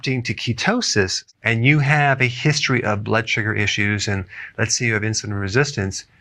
to ketosis and you have a history of blood sugar issues, and let's say you have insulin resistance,